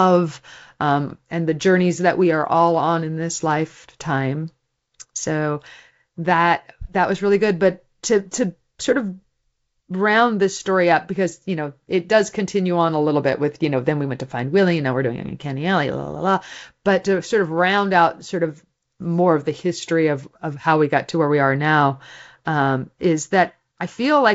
love um, and the journeys that we are all on in this lifetime. So that that was really good. But to to sort of round this story up because you know it does continue on a little bit with you know then we went to find Willie and now we're doing Uncanny Alley la la la. But to sort of round out sort of more of the history of of how we got to where we are now um, is that I feel like